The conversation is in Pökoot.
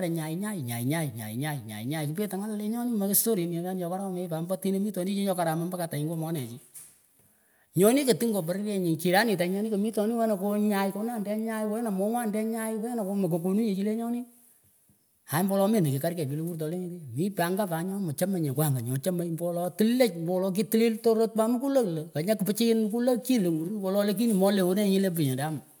nyainyaih lenyaeh aai lendeneh klendapat klechi wecharah nyaihnyaih nyainyaih nyainyaiah nyainyahnyan kpeteh ngapal lenyoni mekstorin nyeh chonih chokaromechnyeh eeh pat mbo pat tinahmitonih chih nyoh karam mbo katanyih ngoh monechih nyonih ketingh ngoh perpenyih chiranihtanyih nyonih kemitonih wenah ngooh nyay konandeh nyay wenah ngomwandeh nyay mekakonuh nyeh chih lenyonih aaih mendah wolo kikar keyh pich lewur tolenyeteh mih pa angah pat nyah mechemenyeh ngoh angah nyoh chemay mbo wolo tililiyech mbo wolo kitilil torot pat mukulowa lah kanyah kipichiit mukulow chih lewur wolo lakini meelewanenyeh nyileh binadamu.